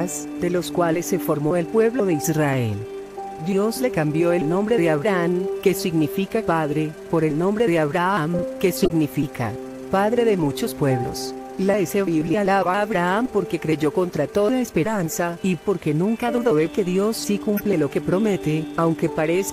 de los cuales se formó el pueblo de Israel. Dios le cambió el nombre de Abraham, que significa padre, por el nombre de Abraham, que significa padre de muchos pueblos. La S. Biblia alaba a Abraham porque creyó contra toda esperanza y porque nunca dudó de que Dios sí cumple lo que promete, aunque parezca